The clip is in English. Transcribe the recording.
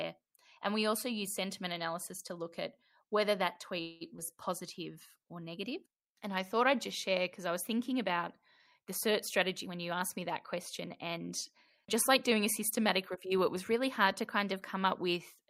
And we also used sentiment analysis to look at whether that tweet was positive or negative. And I thought I'd just share because I was thinking about the search strategy when you asked me that question. And just like doing a systematic review, it was really hard to kind of come up with